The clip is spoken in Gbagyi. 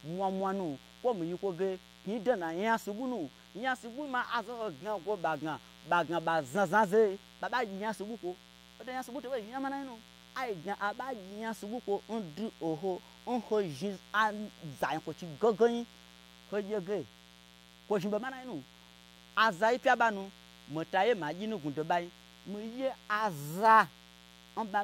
mwamwa nu kwo miyi kwoge knyido na nyasuɓui nu nyasuɓui ma aza ho gna gwo ɓa gna ɓa znazna nzeyei ɓaɓa gyi nyasuɓui kwo odo nyasuɓui to bei zhni nya manai nu ai gna aɓa gyi nyasuɓuikwom n du oho nho zhni ai zanyikwochi gogo nyi hogye ge kwo zhni ɓo manai nu aza yi pya ɓanu mitaye magyi nugnwudo n ɓai miye aza nɓaɓa